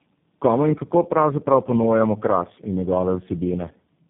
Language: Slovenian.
Komu in kako pravzaprav ponujamo Kras in njegove vsebine?